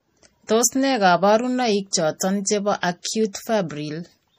Tos nee kabarunaik choton chebo Acute febrile